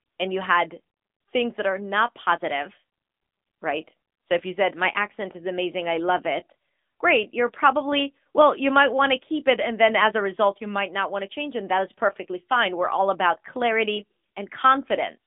and you had things that are not positive, right? So if you said, My accent is amazing, I love it, great. You're probably, well, you might want to keep it. And then as a result, you might not want to change. And that is perfectly fine. We're all about clarity and confidence.